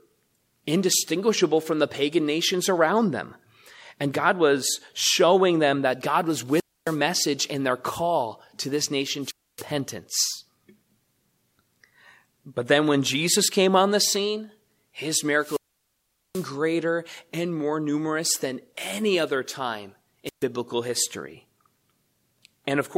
indistinguishable from the pagan nations around them. And God was showing them that God was message and their call to this nation repentance. But then when Jesus came on the scene, his miracles greater and more numerous than any other time in biblical history. And of